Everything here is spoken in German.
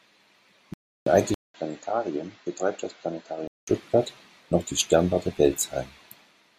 eigentlichen Planetarium betreibt das Planetarium Stuttgart noch die Sternwarte Welzheim.